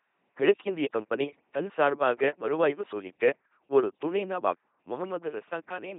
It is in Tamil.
கிழக்கிந்திய கம்பெனி தன் சார்பாக வருவாய் வசூலிக்க ஒரு துணை நவாப் முஹம்மது ரெசா கானை